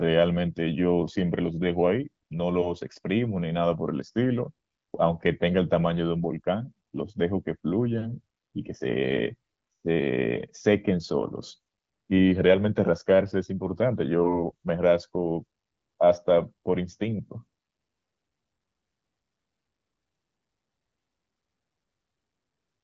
realmente yo siempre los dejo ahí, no los exprimo ni nada por el estilo, aunque tenga el tamaño de un volcán, los dejo que fluyan y que se, se sequen solos. Y realmente rascarse es importante, yo me rasco hasta por instinto.